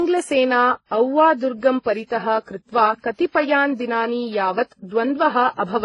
आङ्ग्लसेना औवा दुर्गं परितः कृत्वा कतिपयान् दिनानि यावत् द्वन्द्वः अभवत्